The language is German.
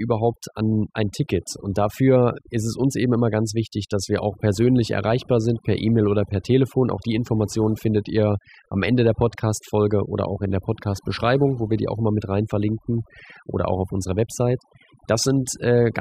überhaupt an ein Ticket? Und dafür ist es uns eben immer ganz wichtig, dass wir auch persönlich erreichbar sind, per E-Mail oder per Telefon. Auch die Informationen findet ihr am Ende der Podcast-Folge oder auch in der Podcast-Beschreibung, wo wir die auch immer mit rein verlinken oder auch auf unserer Website. Das sind äh,